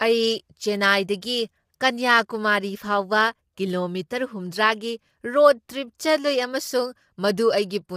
ꯑꯩ ꯆꯦꯟꯅꯥꯏꯗꯒꯤ ꯀꯟꯌꯥꯀꯨꯃꯥꯔꯤ ꯐꯥꯎꯕ ꯀꯤꯂꯣꯃꯤꯇꯔ ꯍꯨꯝꯗ꯭ꯔꯥꯒꯤ ꯔꯣꯗ ꯇ꯭ꯔꯤꯞ ꯆꯠꯂꯨꯏ ꯑꯃꯁꯨꯡ ꯃꯗꯨ ꯑꯩꯒꯤ